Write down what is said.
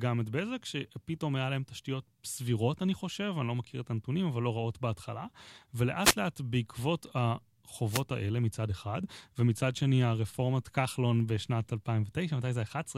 וגם את בזק, שפתאום היה להם תשתיות סבירות, אני חושב, אני לא מכיר את הנתונים, אבל לא רעות בהתחלה, ולאט לאט בעקבות ה... החובות האלה מצד אחד, ומצד שני הרפורמת כחלון בשנת 2009, מתי זה 11,